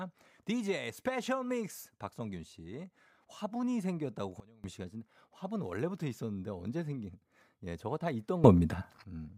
DJ 스페셜 믹스 박성균 씨, 화분이 생겼다고 권영미 씨가 지금 화분 원래부터 있었는데 언제 생긴 예 저거 다 있던 겁니다. 음.